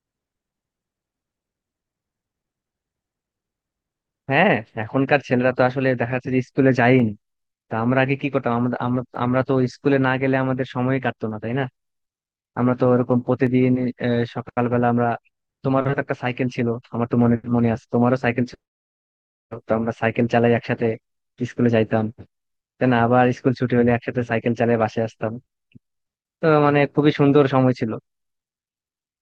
হ্যাঁ এখনকার ছেলেরা তো আসলে দেখা যাচ্ছে যে স্কুলে যায়ই না তা আমরা আগে কি করতাম আমরা আমরা আমরা তো স্কুলে না গেলে আমাদের সময় কাটতো না তাই না আমরা তো এরকম প্রতিদিন আহ, সকালবেলা আমরা তোমারও তো একটা সাইকেল ছিল আমার তো মনে মনে আছে তোমারও সাইকেল ছিল তো আমরা সাইকেল চালাই একসাথে স্কুলে যাইতাম তাই না আবার স্কুল ছুটি হলে একসাথে সাইকেল চালিয়ে বাসায় আসতাম তো মানে খুবই সুন্দর সময় ছিল